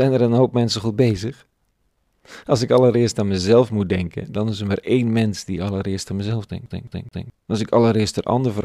zijn er een hoop mensen goed bezig. Als ik allereerst aan mezelf moet denken, dan is er maar één mens die allereerst aan mezelf denkt. Als ik allereerst een ander voor